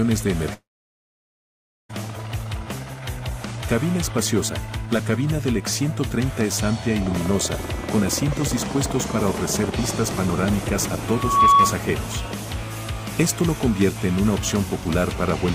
de emergencia Cabina espaciosa. La cabina del X-130 es amplia y luminosa, con asientos dispuestos para ofrecer vistas panorámicas a todos los pasajeros. Esto lo convierte en una opción popular para vuelos